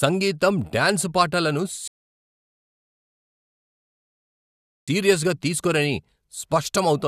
సంగీతం, డాన్స్ పాఠాలను సీరియస్గా తీస్కోరని స్పష్టం అవుతోంది.